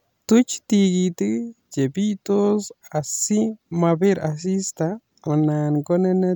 Tuch tikitik che biitos asikmabir asista anan konenet